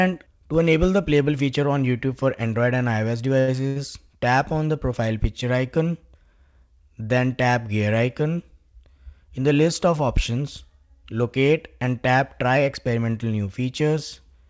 hand, to enable the playable feature on YouTube for Android and iOS devices, tap on the profile picture icon, then tap gear icon. In the list of options, locate and tap try experimental new features.